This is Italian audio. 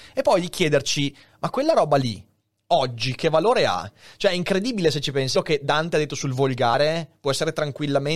E poi di chiederci, ma quella roba lì, oggi che valore ha? Cioè è incredibile se ci pensi quello che Dante ha detto sul volgare può essere tranquillamente